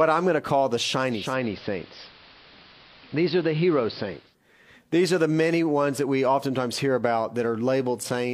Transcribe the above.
I'm going to call the shiny saints. These are the hero saints. These are the many ones that we oftentimes hear about that are labeled saints